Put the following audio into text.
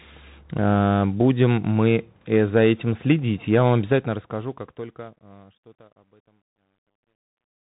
э, будем мы э, за этим следить. Я вам обязательно расскажу, как только э, что-то об этом э, конкретно прояснится.